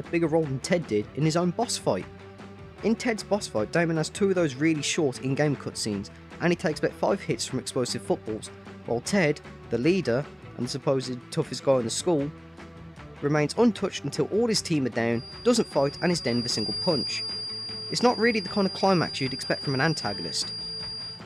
a bigger role than Ted did in his own boss fight. In Ted's boss fight, Damon has two of those really short in game cutscenes, and he takes about 5 hits from explosive footballs, while Ted, the leader, and the supposed toughest guy in the school, remains untouched until all his team are down, doesn't fight, and is dead with a single punch. It's not really the kind of climax you'd expect from an antagonist.